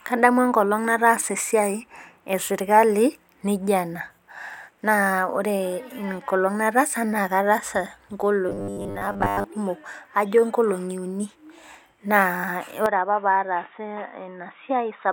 Kadamu enkolong nataasa esiae eserkali nijo ena naa ore enkolong nataasa naa katasa nkolongi naabaya kumok ajo nkolongi uni naa ore apa paatasa Ina siae